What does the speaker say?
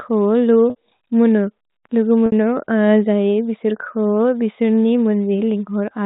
को लुगु मुनु जै बिसुर् को बिसुर्नि मुन्दि लिन्ग्कोर्